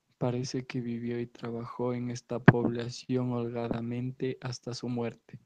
Parece que vivió y trabajó en esta población holgadamente hasta su muerte.